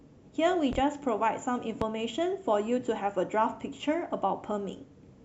here we just provide some information for you to have a draft picture about perming